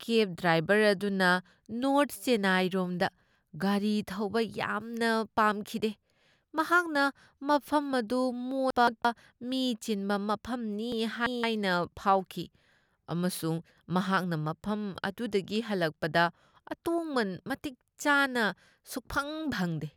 ꯀꯦꯕ driver ꯑꯗꯨꯅ north ꯆꯦꯟꯅꯥꯏꯔꯣꯝꯗ ꯒꯥꯔꯤ ꯊꯧꯕ ꯌꯥꯝꯅ ꯄꯥꯝꯈꯤꯗꯦ꯫ ꯃꯍꯥꯛꯅ ꯃꯐꯝ ꯑꯗꯨ ꯃꯣꯠꯄ, ꯃꯤ ꯆꯤꯟꯕ ꯃꯐꯝꯅꯤ ꯍꯥꯏꯅ ꯐꯥꯎꯈꯤ, ꯑꯃꯁꯨꯡ ꯃꯍꯥꯛꯅ ꯃꯐꯝ ꯑꯗꯨꯗꯒꯤ ꯍꯜꯂꯛꯄꯗ ꯑꯇꯣꯡꯃꯟ ꯃꯇꯤꯛ ꯆꯥꯅ ꯁꯨꯛꯐꯪ ꯐꯪꯗꯦ ꯫